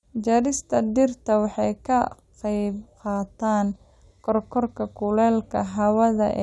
Jarista dhirta waxay ka qaybqaadataa kororka kuleylka hawada